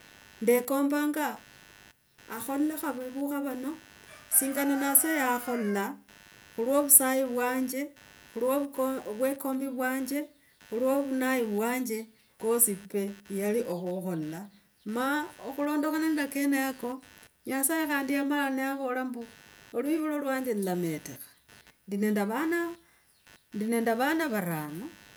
Ndekombanga akholekho avavukha vano singana nyasaye yakhola khu lwo ovusayo vwanje, khu lwo ovwekombi vwanje, khu lwo ovunai vwanje kosi pe yali okhukholela. Ma khulondekhana nende kenako nyasaye kandi yamaya navola mbu. Lwivulo lwanje lulametekha, ndi nende vana, ndi nende vana varano